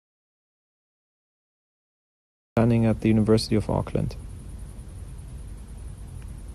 Planning at the University of Auckland.